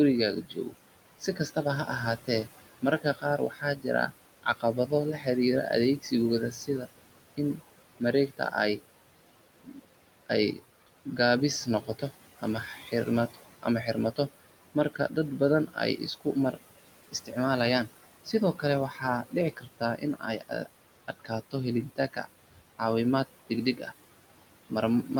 guurikaga jokoh si kastabo maraka qaar waxajirah caqabado la xariroh athegsika setha wareegta ay kabis noqotoh amah xermatoh marka dad bathan Aya isku mar isticmalaan, sethokali waxadici kartah Ina adgathoh helitanga cawinaat dagdag mar mar ka